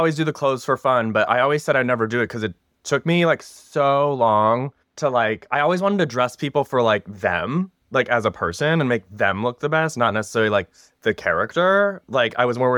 always do the clothes for fun, but I always said I would never do it because it took me like so long to like I always wanted to dress people for like them, like as a person and make them look the best, not necessarily like the character. Like I was more worried